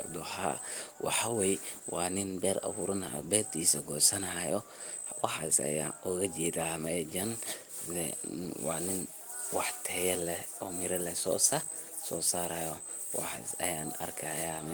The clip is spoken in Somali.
kasocdoh haa waxaywaye wa nin beer abuuranayo, oo beertisa kusanayo waxasi Aya UGA jeedah meshan, wa nin wax taaya leeh sosaarayo waxasi Aya arkahayo